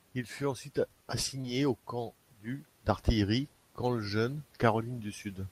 Il fut ensuite assigné au camp du d'artillerie, Camp Lejeune, Caroline du Nord.